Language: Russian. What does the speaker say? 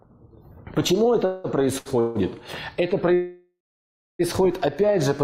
Почему это происходит? Это происходит опять же